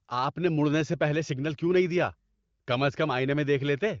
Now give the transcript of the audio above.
آپ نے مڑنے سے پہلے سگنل کیوں نہیں دیا؟ کم از کم آئینے میں دیکھ لیتے۔